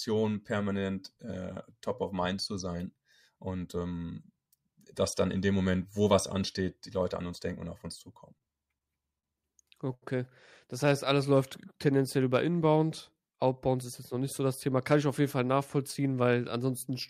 permanent äh, top of mind zu sein. Und ähm, dass dann in dem Moment, wo was ansteht, die Leute an uns denken und auf uns zukommen. Okay. Das heißt, alles läuft tendenziell über Inbound. Outbound ist jetzt noch nicht so das Thema. Kann ich auf jeden Fall nachvollziehen, weil ansonsten